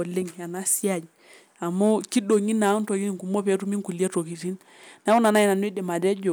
oleng ena siai amuu keidong'i naa ntokitin kumok peetum naa inkule tokitin, naaku ina naaii aidim nanu atejo